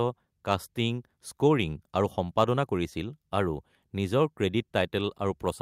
casting, scoring, আৰু সম্পাদনা কৰিছিল আৰু নিজৰ ক্ৰেডিট টাইটেল আৰু প্ৰচাৰ